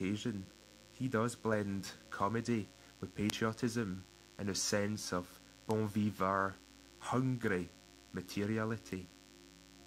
occasion, he does blend comedy with patriotism and a sense of bon vivre, hungry materiality.